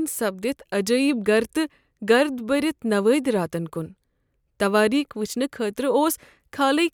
سپدِتھ عجٲیب گر تہٕ گرد بٔرتھ نوٲدِراتن كُن۔ توٲریخ وٕچھنہٕ خٲطرٕ اوس کھالٕے